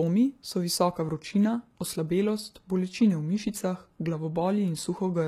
so visoka vročina, oslabelost, bolečine v mišicah, glavoboli in suho